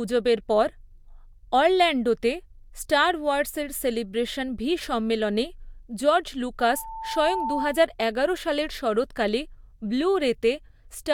গুজবের পর, অরল্যাণ্ডোতে স্টার ওয়ার্সের সেলিব্রেশন ভি সম্মেলনে জর্জ লুকাস স্বয়ং দুহাজার এগারো সালের শরৎকালে ব্লু রেতে স্টার